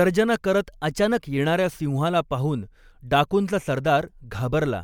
गर्जना करत अचानक येणार्या सिंहाला पाहून डाकुंचा सरदार घाबरला.